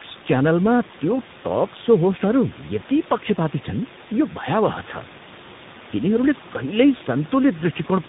च्यानलमा त्यो talk show होस्टहरू यति पक्षपाती छन्, यो भयावह छ। तिनीहरूले कहिल्यै सन्तुलित दृष्टिकोण